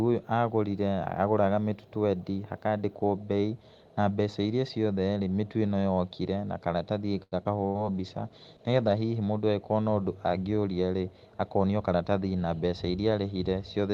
ũyũ agũrire, agũraga mĩu twendi hakandĩkwo mbei na mbeca iria iothe mĩtu ĩnoyokire na karatathi gakahũrwo mbica nĩ getha hihi mũndũ ekuona ũndũ angĩũria rĩ, akonio karatathi na mbeca iria arĩhire na mbeca iria arĩhire ciothe